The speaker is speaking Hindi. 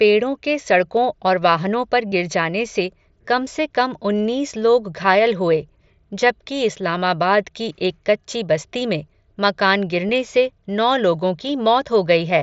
पेड़ों के सड़कों और वाहनों पर गिर जाने से, कम से कम उन्नीस लोग घायल हुए, जबकि इस्लामाबाद की एक कच्ची बस्ती में, मकान गिरने से नौ लोगों की मौत हो गई है.